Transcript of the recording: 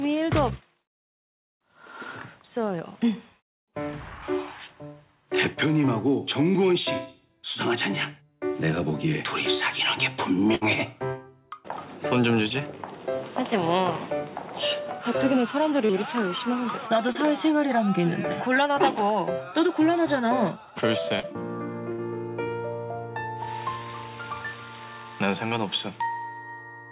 1도 없어요. 대표님하고 정구원 씨 수상하지 않냐? 내가 보기에 둘이 사귀는 게 분명해. 손 좀 주지? 하지 뭐. 가뜩이나 사람들이 우리 차에 의심하는데 나도 사회생활이라는 게 있는데 곤란하다고 너도 곤란하잖아 글쎄 난 상관없어